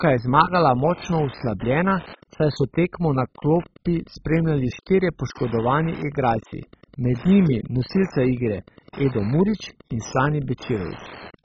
je zmagala močno oslabljena, saj so tekmo na klopi spremljali štirje poškodovani igralci, med njimi nosilca igre Edo Murić in Sani Bečirović.